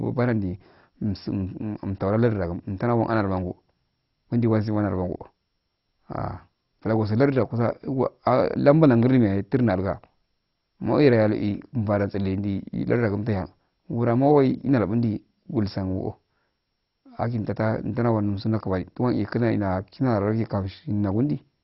go derandi umsum jo unitalo larda un umtela and gagungu umtana rardangu uudi wausi analwangu ah larosi larda woksa wa lambanan guurnun yahe turnalga mai cle nbara tsekyendi ilardi gumtaha wura moleyi umdale bwundi bulsangu o achintata untanaha sunda kunemi turonk initaha kinahe gondi